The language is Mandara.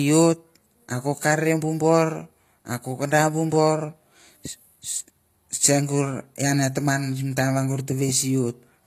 aku kor bu bor aku kando bu bor s- s- sngur ian eh taman simtaim wagur tu whis ut